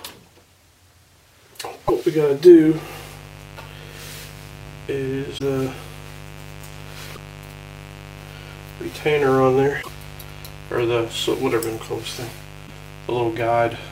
what we gotta do is the retainer on there or the so whatever you call this thing the little guide